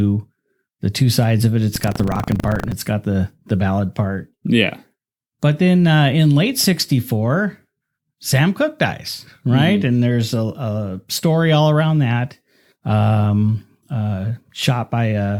the two sides of it. It's got the rocking part and it's got the the ballad part. Yeah. But then uh, in late '64, Sam Cooke dies, right? Mm-hmm. And there's a, a, story all around that. Um, uh, shot by a,